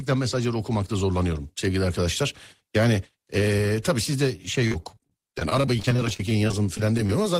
mesajları okumakta zorlanıyorum sevgili arkadaşlar. Yani ee, tabii sizde şey yok. Yani arabayı kenara çekin yazın filan demiyorum zaten